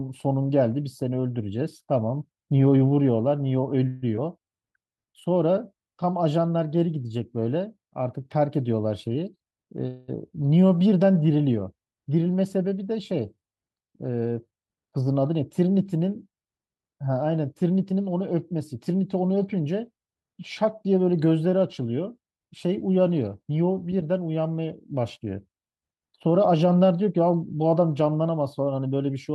sonun geldi biz seni öldüreceğiz. Tamam. Neo'yu vuruyorlar. Neo ölüyor. Sonra tam ajanlar geri gidecek böyle. Artık terk ediyorlar şeyi. E, Neo birden diriliyor. Dirilme sebebi de şey e, kızın adı ne? Trinity'nin ha, aynen Trinity'nin onu öpmesi. Trinity onu öpünce şak diye böyle gözleri açılıyor. Şey uyanıyor. Neo birden uyanmaya başlıyor. Sonra ajanlar diyor ki ya bu adam canlanamaz falan hani böyle bir şey